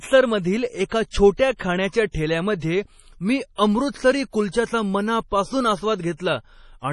अमृतसरमधील एका छोट्या खाण्याच्या ठेल्यामध्ये मी अमृतसरी कुलच्याचा मनापासून आस्वाद घेतला.